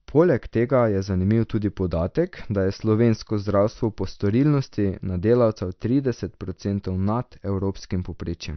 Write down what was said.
Poleg tega je zanimiv tudi podatek, da je slovensko zdravstvo po storilnosti na delavca trideset procentov nad evropskim povprečjem.